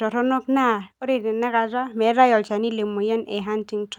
torono naa ore tenakata metae olchani le moyian e Huntington.